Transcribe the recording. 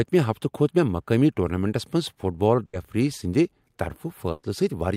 پٔتۍمہِ ہفتہٕ کھوت مےٚ مقٲمی ٹورنامنٹس منٛز فٹ بال ریفری سٕنٛدِ طرفہٕ فٲصلہٕ سۭتۍ واریاہ